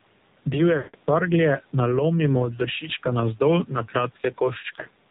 Divje šparglje nalomimo od vršička navzdol na kratke koščke.